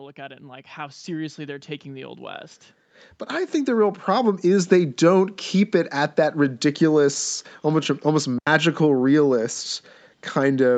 look at it and like how seriously they're taking the Old West. But I think the real problem is they don't keep it at that ridiculous, almost almost magical realist kind